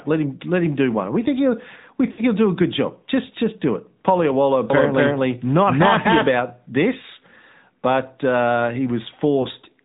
up. Let him let him do one. We think he'll we think he'll do a good job. Just just do it. Pollaiuolo apparently not happy about this, but uh, he was forced